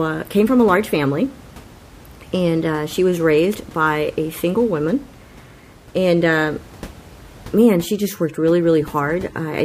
wa- came from a large family, and uh, she was raised by a single woman. And uh, man, she just worked really, really hard. Uh, I